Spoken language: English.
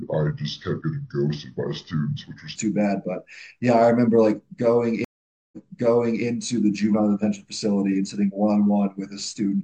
I just kept getting ghosted by students, which was too bad. But yeah, I remember like going into the juvenile detention facility and sitting one on one with a student